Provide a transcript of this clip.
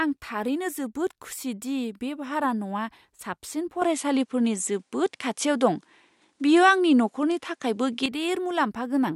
आं थारैनो जोबोद खुसि दि बे भारा न'आ साबसिन फरायसालिफोरनि जोबोद खाथियाव दं। बियो आंनि नखरनि थाखायबो गिदिर मुलाम्फागोनां!